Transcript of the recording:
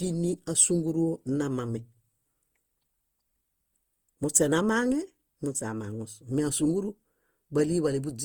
ni ásunguruo namami. Muśe namaŋe, muśe amaŋus. Me ásunguru, báliḃale